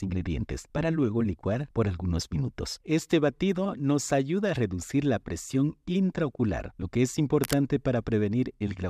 ingredientes para luego licuar por algunos minutos. Este batido nos ayuda a reducir la presión intraocular, lo que es importante para prevenir el